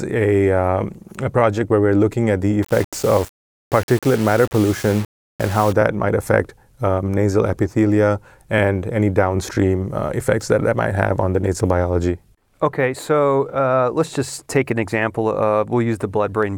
a, um, a project where we're looking at the effects of particulate matter pollution and how that might affect um, nasal epithelia and any downstream uh, effects that that might have on the nasal biology. Okay, so uh, let's just take an example of, we'll use the blood brain